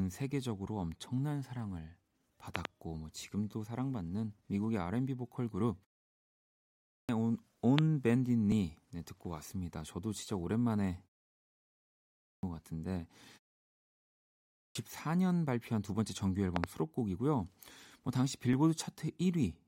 세계적으로 엄청난 사랑을 받았고 뭐 지금도 사랑받는 미국의 R&B 보컬 그룹 온, 온 밴디니 네, 듣고 왔습니다. 저도 진짜 오랜만에 것 같은데 94년 발표한 두 번째 정규 앨범 수록곡이고요. 뭐 당시 빌보드 차트 1위,